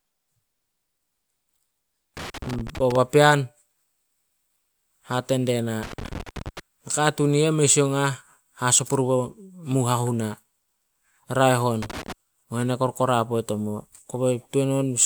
bao papean hate die na, "Nakatuun i eh, mei sioung ah haso purbouh emu o hahuna. Raeh on, mu henekorkora poit amuo." Kobei Tuan on,